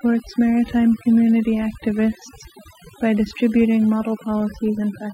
supports maritime community activists by distributing model policies and